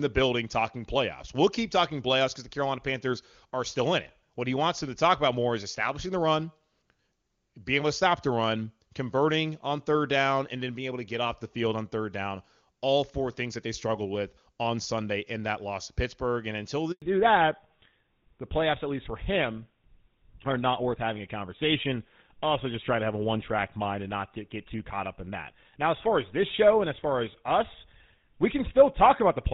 the building talking playoffs. We'll keep talking playoffs because the Carolina Panthers are still in it. What he wants them to talk about more is establishing the run, being able to stop the run, converting on third down, and then being able to get off the field on third down. All four things that they struggled with on Sunday in that loss to Pittsburgh. And until they do that, the playoffs, at least for him, are not worth having a conversation. Also, just trying to have a one track mind and not to get too caught up in that. Now, as far as this show and as far as us, we can still talk about the